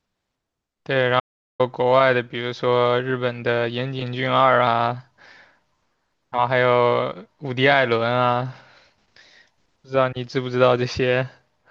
对，然有国外的，比如说日本的岩井俊二啊。然后还有伍迪·艾伦啊，不知道你知不知道这些